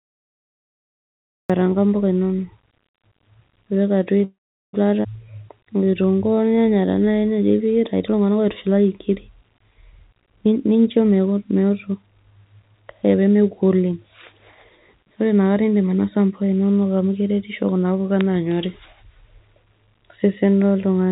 Aikaraanga mpuka inonok. Nipik atua eilata, nipik kitunkuu ornyanya tenaa kernyanya ipikita, etii iltung'anak oitushulaki nkiri, nincho meoto. Kake peoku oleng'. Ore inakata idim ainosa mpuka inonok amu keretisho kuna puka nanyori tosesen loltung'ani.